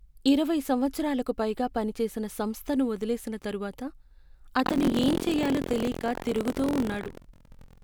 ఇరవై సంవత్సరాలకు పైగా పనిచేసిన సంస్థను వదిలేసిన తరువాత, అతను ఏంచేయాలో తెలీక తిరుగుతూ ఉన్నాడు.